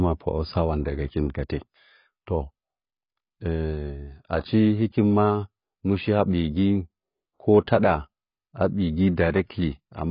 paa sa’wa nda kin to achi hɨkɨn ma mɨ shi a ɓii gɨ ko taɗa a ɓiigi directily